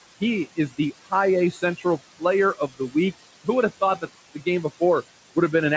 He is the high A Central player of the week. Who would have thought that the game before would have been an